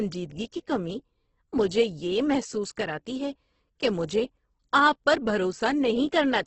سنجیدگی کی کمی مجھے یہ محسوس کراتی ہے کہ مجھے آپ پر بھروسہ نہیں کرنا